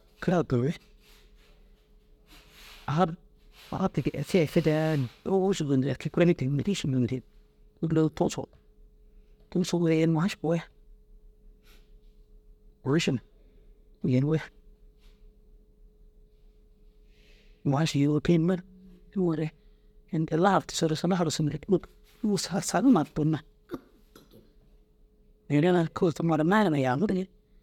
tusuu maši yen uwe kišima melliŋore inda lahar tigisoore ussu lahar tigisoore ussu buu saga sarumar tun na neere na kûrsu mara nanar yami dige